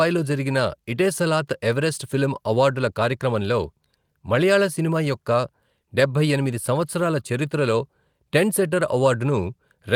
లో జరిగిన Etisalat Everest film అవార్డుల కార్యక్రమంలో మలయాళ సినిమా యొక్క డబ్బై ఎనిమిది సంవత్సరాల చరిత్రలో ట్రెండ్సెటర్ అవార్డును